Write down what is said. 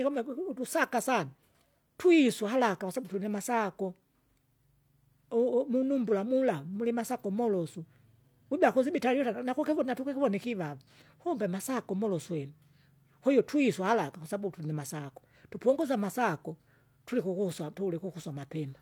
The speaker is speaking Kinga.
kama gweku utasaka asana, twiswa haraka kwasabu tulinamasako, u- umunumbula mula, mulimasako molosu. Wibea kusibitali uta nakukivune natukikivone kivava, kumbe masaku moloswele, kwahiyo twiswa haraka kwasabu tulinamasoko, tupunguze amasako, tuleke ukuswa tuleke ukuswa mapema.